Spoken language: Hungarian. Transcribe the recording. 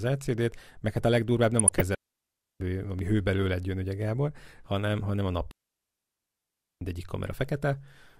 LCD-t, meg hát a legdurvább nem a kezed, ami, ami hő belőle jön, ugye Gábor, hanem, hanem a napfény, mindegyik kamera fekete,